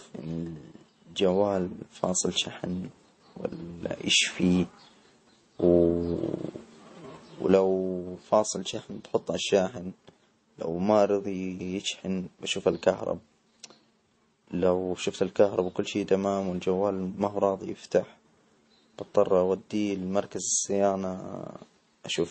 الجوال، فاصل شحن ولا إيش فيه؟ و ولو فاصل شحن بحطه على الشاحن لو ما رضي يشحن بشوف الكهرب. لو شفت الكهرب وكل شي تمام، والجوال ما هو راضي يفتح، مضطر أوديه لمركز الصيانة، أشوف